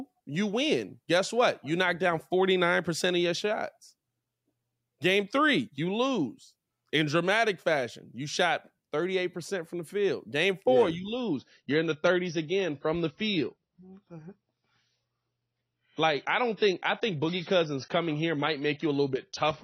you win. Guess what? You knock down 49% of your shots. Game three, you lose in dramatic fashion. You shot 38% from the field. Game four, yeah. you lose. You're in the 30s again from the field. Like, I don't think I think Boogie Cousins coming here might make you a little bit tougher,